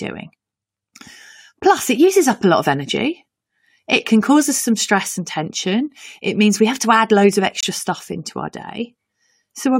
doing. Plus, it uses up a lot of energy. It can cause us some stress and tension. It means we have to add loads of extra stuff into our day. So, a